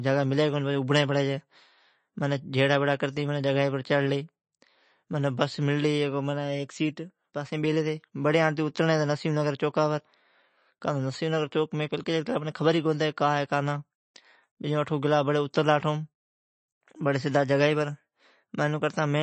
ابھڑین پڑی چھی، جیون تیون کرتی جگا گیلی سیٹیم بیلی ھتی۔ منین اترڑین ھتی نسیم نگر چوکا بر منین خبر کونی ھتی نسیم نگر چوک کا ہے کا نا، اترلا اٹھو ائین سدھا گلا جگائی بر۔ ایوں کرتا میں